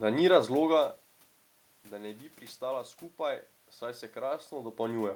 Da ni razloga, da ne bi pristala skupaj, saj se krasno dopolnjujeva.